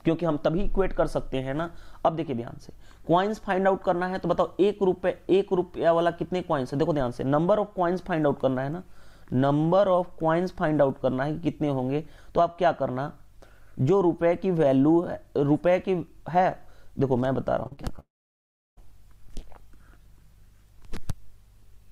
क्योंकि हम तभी इक्वेट कर सकते हैं ना अब देखिए ध्यान से क्वाइंस फाइंड आउट करना है तो बताओ एक रुपये एक रुपया वाला कितने क्वाइंस है देखो ध्यान से number of coins find out करना है ना number of coins find out करना है कि कितने होंगे तो आप क्या करना जो रुपए की वैल्यू है रुपए की है देखो मैं बता रहा हूँ क्या